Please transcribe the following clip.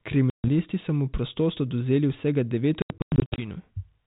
Kriminalisti so mu prostost odvzeli vsega devet ur po zločinu.